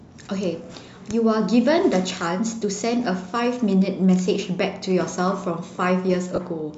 okay you are given the chance to send a five minute message back to yourself from five years ago